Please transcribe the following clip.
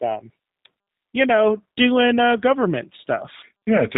um, you know, doing uh, government stuff. Yeah,